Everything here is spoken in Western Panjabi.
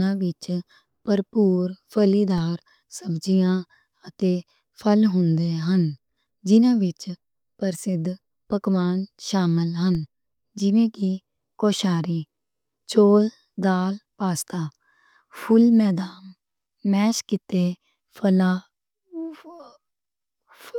وچ پرپور فل دار سبزیاں تے پھل ہندے نیں۔ جیڑیاں وچ مشہور پکوان شامل نیں۔ جی میں کہ کوشاری، چاول، دال، پاستا، فول مدامس،